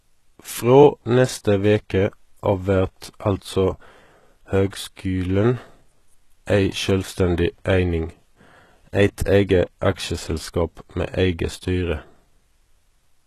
Frå neste veke av vert altså høgskulen ei sjølvstendig eining, eit eige aksjeselskap med eige styre.